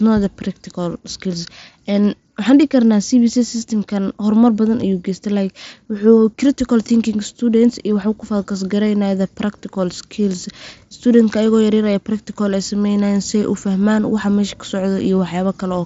iyo examki hormar badhan ayu geste like critical thinking ayu kene practical skills studenka ayago yaryar ay sumenayan iyo wax yala kalo